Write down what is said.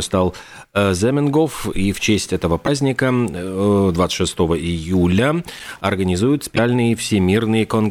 стал э, Земенгов. И в честь этого праздника 26 э, июля организуют специальные всемирные